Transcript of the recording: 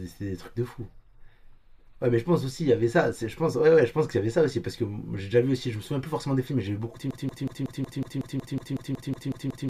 c'est des trucs de fou. Ouais, mais je pense aussi, il y avait ça. C'est, je pense, ouais, ouais, je pense qu'il y avait ça aussi. Parce que j'ai déjà vu aussi, je me souviens plus forcément des films, mais j'ai vu beaucoup de films